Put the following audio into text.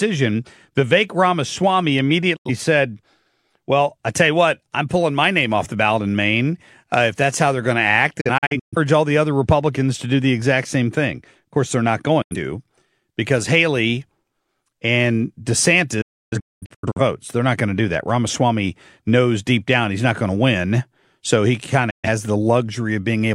decision. Vivek Ramaswamy immediately said, "Well, I tell you what, I'm pulling my name off the ballot in Maine uh, if that's how they're going to act, and I encourage all the other Republicans to do the exact same thing." Of course, they're not going to, because Haley and DeSantis are desperate for votes. They're not going to do that. Ramaswamy knows deep down he's not going to win. So he kind has the luxury of being able